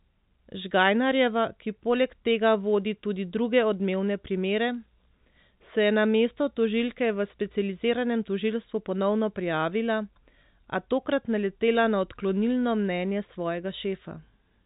Žgajnarjeva, ki poleg tega vodi tudi druge odmevne primere, se je na mesto tožilke v specializiranem tožilstvu ponovno prijavila, a tokrat naletela na odklonilno mnenje svojega šefa.